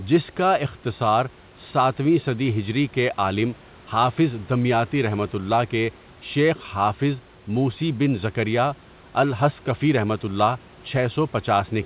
جس کا اختصار ساتویں صدی ہجری کے عالم حافظ دمیاطی ؒ کے شیخ حافظ موسی بن زکریا الحصكفيؒ چھ سو پنچاس نے